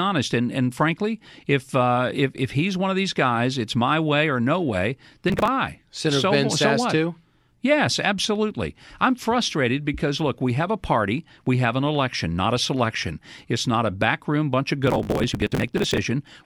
honest. And, and frankly, if, uh, if, if he's one of these guys, it's my way or no way, then goodbye. Senator so, Ben Sasse, so too? Yes, absolutely. I'm frustrated because, look, we have a party, we have an election, not a selection. It's not a backroom bunch of good old boys who get to make the decision.